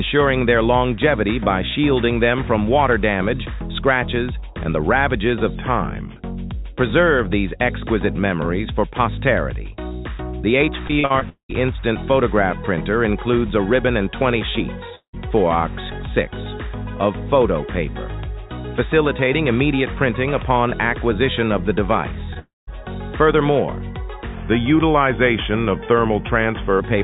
ensuring their longevity by shielding them from water damage, scratches, and the ravages of time. Preserve these exquisite memories for posterity. The HPRT Instant Photograph Printer includes a ribbon and 20 sheets, 4 x 6, of photo paper, facilitating immediate printing upon acquisition of the device. Furthermore, the utilization of thermal transfer paper